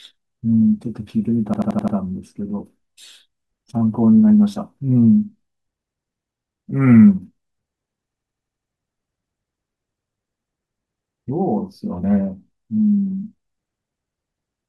うん、ちょっと聞いてみたんですけど、参考になりました。うん、うん、そうですよね。うん、